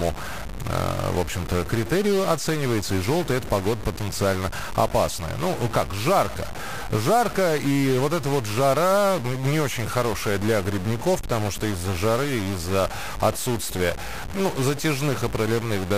а, в общем-то, критерию оценивается, и желтый это погода потенциально опасная. Ну, как, жарко. Жарко, и вот эта вот жара не очень хорошая для грибников, потому что из-за жары, из-за отсутствия ну, затяжных и проливных